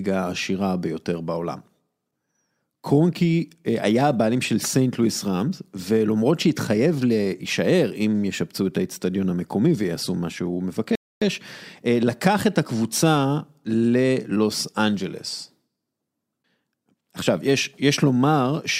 העשירה ביותר בעולם. קרונקי אה, היה הבעלים של סנט לואיס ראמס, ולמרות שהתחייב להישאר אם ישפצו את האצטדיון המקומי ויעשו מה שהוא מבקש, אה, לקח את הקבוצה ללוס אנג'לס. עכשיו, יש, יש לומר